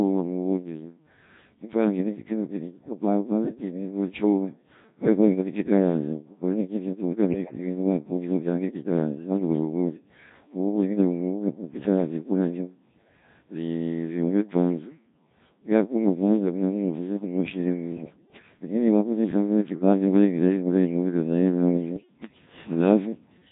maeka mukitaraza ekio brome kusanza biaksoma kusanza matulizeku moshije munyimba lakini we wakuitza na esabuni ni halafu